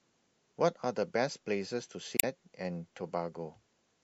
What Are The Best Places to See and Tobago